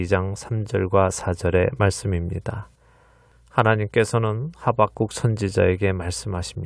2장 3절과 4절의 말씀입니다. 하나님께서는 하박국 선지자에게 말씀하십니다.